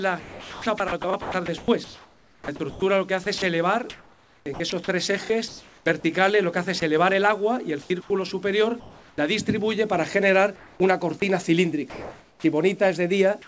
la excusa para lo que va a pasar después. La estructura lo que hace es elevar, en esos tres ejes verticales, lo que hace es elevar el agua y el círculo superior la distribuye para generar una cortina cilíndrica. Si bonita es de día,